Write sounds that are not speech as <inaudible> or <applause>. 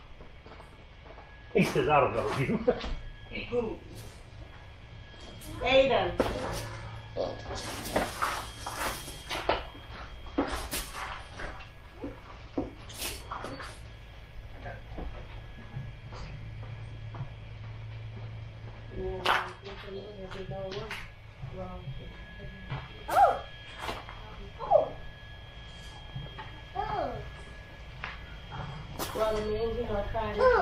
He says, I don't know you. <laughs>